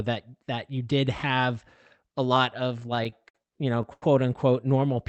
that that you did have a lot of like you know quote unquote normal